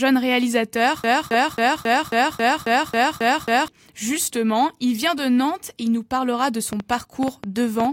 jeune réalisateur, Justement, il vient de Nantes et il nous parlera de son parcours devant